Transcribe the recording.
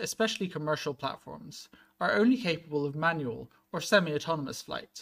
especially commercial platforms, are only capable of manual or semi-autonomous flight.